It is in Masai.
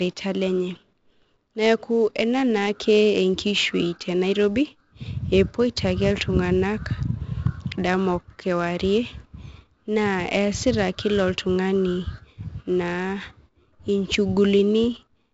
lenye neaku na ena naake enkishui tenairobi epoito ake ltunganak dama okewarie na easita kila oltungani nchugulini